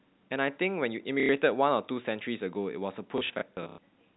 and I think when you emigrated one or two centuries ago it was a push factor